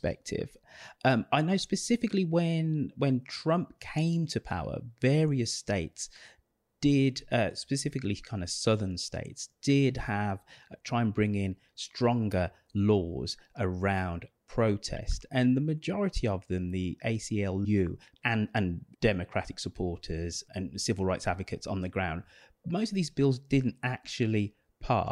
perspective, um, I know specifically when when Trump came to power, various states did uh, specifically kind of southern states did have uh, try and bring in stronger laws around protest, and the majority of them, the ACLU and, and Democratic supporters and civil rights advocates on the ground, most of these bills didn't actually pass.